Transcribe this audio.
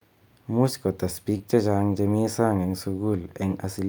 Much kotes pik chechang che mi sang ing sukul eng asilimiat